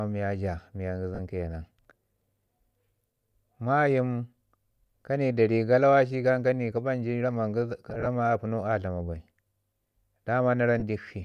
miya ja mi ya ngizim ke nan. Mayim kanui da ri kalawali ka ɓanɗi rama apəno ii a dlama bai da man na ram dikshi